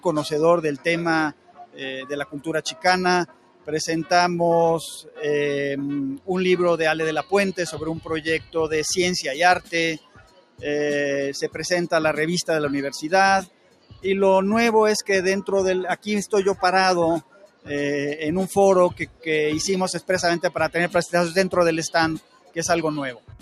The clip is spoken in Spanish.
conocedor del tema eh, de la cultura chicana presentamos em, un libro de Ale de la Puente sobre un proyecto de ciencia y arte, eh, se presenta la revista de la universidad y lo nuevo es que dentro del, aquí estoy yo parado eh, en un foro que, que hicimos expresamente para tener presentaciones dentro del stand que es algo nuevo.